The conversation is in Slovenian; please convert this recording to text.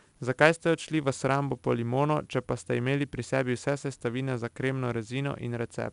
Zakaj ste odšli v shrambo po limono, če pa ste imeli pri sebi vse sestavine za kremno rezino in recept?